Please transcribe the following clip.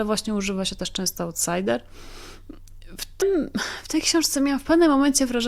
właśnie używa się też często outsider w, tym, w tej książce miałam w pewnym momencie wrażenie,